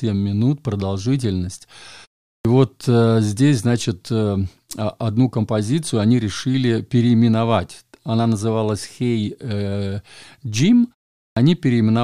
минут продолжительность. И вот здесь, значит, а, одну композицию они решили переименовать. Она называлась «Хей «Hey, Джим», а они переименовали